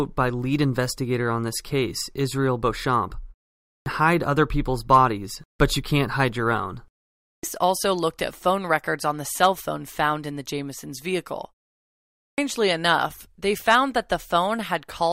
by lead investigator on this case, Israel Beauchamp. hide other people's bodies, but you can't hide your own. Police also looked at phone records on the cell phone found in the Jamisons' vehicle. Strangely enough, they found that the phone had called